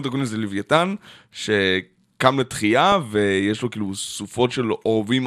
הדרגונים זה לוויתן, שקם לתחייה, ויש לו כאילו סופות של אורבים